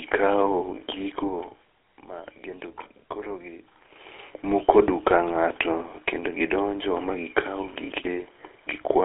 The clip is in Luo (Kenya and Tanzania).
gikao gigo makoro gimuko duka ng'ato kendo gidonjo magikao gike gikwalo